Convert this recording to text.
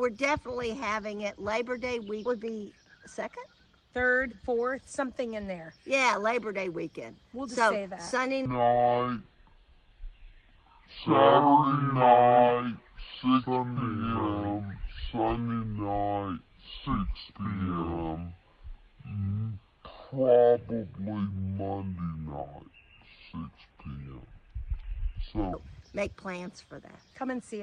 we're definitely having it Labor Day weekend. would be second? Third, fourth, something in there. Yeah, Labor Day weekend. We'll just so, say that. Sunday night, Saturday, Saturday night, 6 p.m. Sunday night, 6 p.m. Probably Monday night, 6 p.m. So make plans for that. Come and see